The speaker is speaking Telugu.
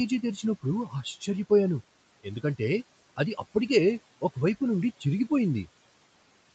తెరిచినప్పుడు ఆశ్చర్యపోయాను, ఎందుకంటే అది అప్పటికే ఒక వైపు నుండి చిరిగిపోయింది!